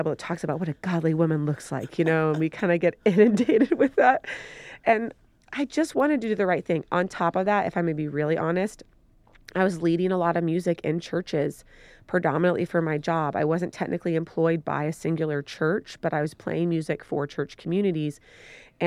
that talks about what a godly woman looks like, you know, and we kind of get inundated with that. And I just wanted to do the right thing. On top of that, if I'm going to be really honest, I was leading a lot of music in churches, predominantly for my job. I wasn't technically employed by a singular church, but I was playing music for church communities.